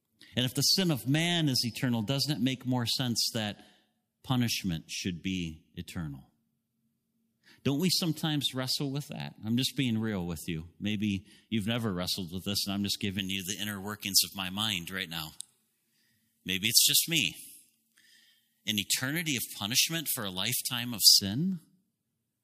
And if the sin of man is eternal, doesn't it make more sense that punishment should be eternal? Don't we sometimes wrestle with that? I'm just being real with you. Maybe you've never wrestled with this, and I'm just giving you the inner workings of my mind right now. Maybe it's just me. An eternity of punishment for a lifetime of sin?